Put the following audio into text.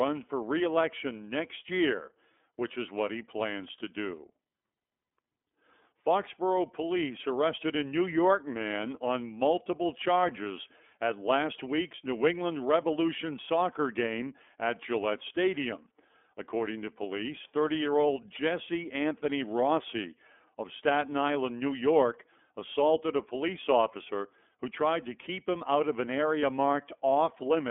run for re election next year which is what he plans to do. Foxborough police arrested a New York man on multiple charges at last week's New England Revolution soccer game at Gillette Stadium. According to police, 30 year old Jesse Anthony Rossi of Staten Island, New York, assaulted a police officer who tried to keep him out of an area marked off limits